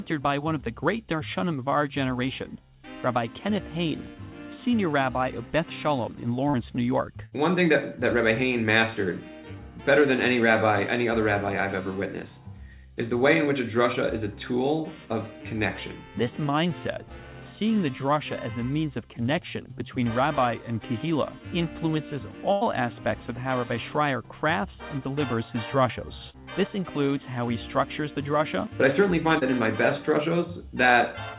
mentored by one of the great darshanim of our generation rabbi kenneth hain senior rabbi of beth shalom in lawrence new york one thing that, that rabbi hain mastered better than any rabbi any other rabbi i've ever witnessed is the way in which a drusha is a tool of connection. This mindset, seeing the drusha as a means of connection between rabbi and kahila, influences all aspects of how Rabbi Schrier crafts and delivers his drashos. This includes how he structures the drusha. But I certainly find that in my best drashos, that